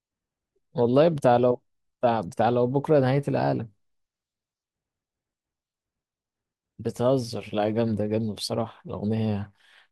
والله بتاع لو بتاع, بتاع لو بكره نهايه العالم بتهزر لا جامده جامده بصراحه الاغنيه